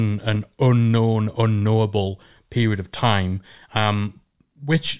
an an unknown unknowable period of time um, which